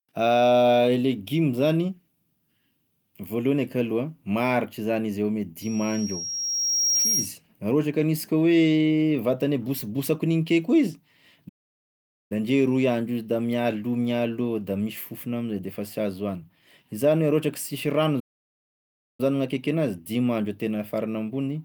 E legioma zany, voalohany eka aloha, maharitry zany izy eo ame dimy andro eo, f'izy raha ohatra ka hanisika hoe vatany e bosibosy a kininike koa izy da ndre roy andro izy da mihalo, mihalo da misy fofona amzay defa sy azo hany, izany hoe raha ohatra ka sisy rano zany ny akaiky en'azy dimy andro tena farany amboniny